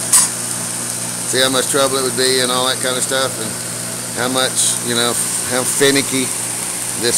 see how much trouble it would be and all that kind of stuff and how much, you know, how finicky this